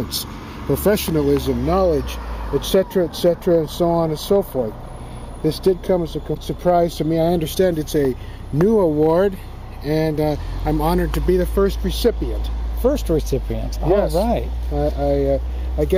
professionalism, knowledge, etc., etc., and so on and so forth. This did come as a complete surprise to me. I understand it's a new award, and uh, I'm honored to be the first recipient. First recipient. Yes. All right. I, I, uh, I